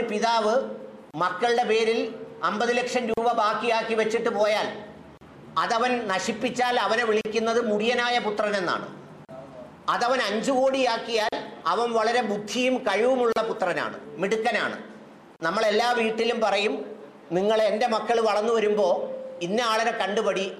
പിതാവ് മക്കളുടെ പേരിൽ അമ്പത് ലക്ഷം രൂപ ബാക്കിയാക്കി വെച്ചിട്ട് പോയാൽ അതവൻ നശിപ്പിച്ചാൽ അവനെ വിളിക്കുന്നത് മുടിയനായ പുത്രൻ എന്നാണ് അതവൻ അഞ്ചു കോടിയാക്കിയാൽ അവൻ വളരെ ബുദ്ധിയും കഴിവുമുള്ള പുത്രനാണ് മിടുക്കനാണ് നമ്മളെല്ലാ വീട്ടിലും പറയും നിങ്ങൾ എൻ്റെ മക്കൾ വളർന്നു വരുമ്പോൾ ഇന്ന ആളിനെ കണ്ടുപടി